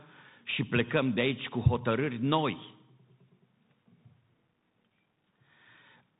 și plecăm de aici cu hotărâri noi.